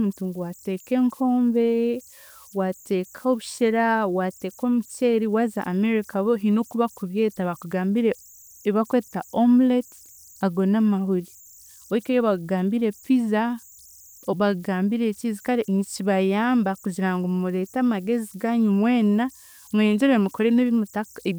omuntu ngu ateeke enkombe, waateeka obushera, waateeka, waateeka omucheeri, waaza America bo hiine oku bakubyeta bakugambire ei bakweta omelette ago n'amahuri, ohikeyo bakugambire pizza, obakugambire ki kare nikibayamba kugira ngu mureete amagezi gaanyu mwena mweyongyere mukore n'ebi